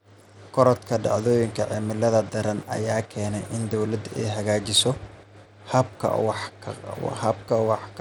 Korodhka dhacdooyinka cimilada daran ayaa keenaya in dawladdu ay hagaajiso hababka wax ka